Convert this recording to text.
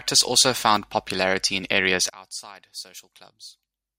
practice also found popularity in areas outside of social clubs.